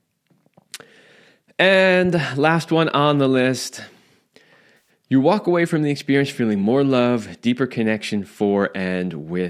And last one on the list. You walk away from the experience feeling more love, deeper connection for and with